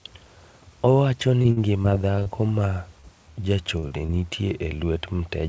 Owacho ni ngima dhako ma jachode nitie e lwet mteja